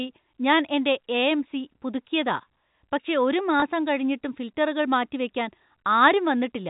ഞാൻ എന്‍റെ എ.എം.സി. പുതുക്കിയതാ, പക്ഷേ ഒരു മാസം കഴിഞ്ഞിട്ടും ഫിൽട്ടറുകൾ മാറ്റി വെക്കാൻ ആരും വന്നിട്ടില്ല.